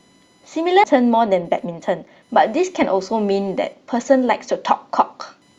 similar pattern more than badminton but this can also mean that person likes to talk cock